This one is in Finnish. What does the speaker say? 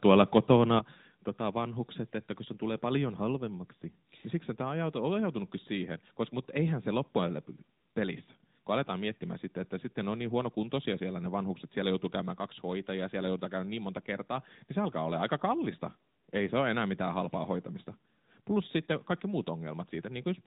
tuolla kotona tota, vanhukset, että kun se tulee paljon halvemmaksi. Niin siksi tämä on ajautunutkin siihen, koska, mutta eihän se loppujen pelissä kun aletaan miettimään sitten, että sitten on niin huono kuntoisia siellä ne vanhukset, siellä joutuu käymään kaksi hoitajaa, siellä joutuu käymään niin monta kertaa, niin se alkaa olla aika kallista. Ei se ole enää mitään halpaa hoitamista. Plus sitten kaikki muut ongelmat siitä, niin kuin jos